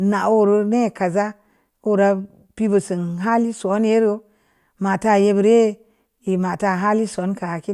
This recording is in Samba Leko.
na oro mbē za ko ra pi vo san hali sone' reu mata yē beu re' ye mata hali son ka kii